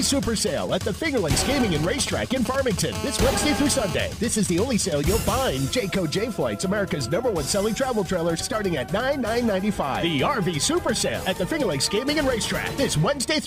Super Sale at the Finger Lakes Gaming and Racetrack in Farmington this Wednesday through Sunday. This is the only sale you'll find. Jayco Jay Flights, America's number one selling travel trailer, starting at nine nine ninety five. The RV Super Sale at the Finger Lakes Gaming and Racetrack this Wednesday